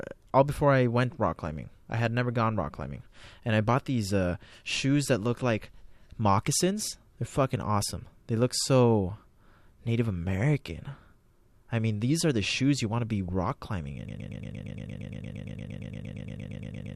all before I went rock climbing. I had never gone rock climbing. And I bought these uh, shoes that look like moccasins. They're fucking awesome. They look so Native American. I mean, these are the shoes you want to be rock climbing in.